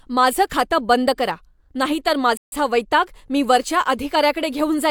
माझं खातं बंद करा, नाहीतर माझा वैताग मी वरच्या अधिकाऱ्याकडे घेऊन